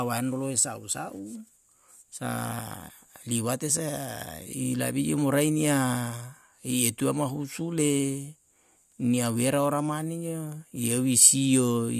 tawaen rolo esau usa'u, sa liwate sae i labe i murae nia i etue ma husule nia wera ora maneo yewisio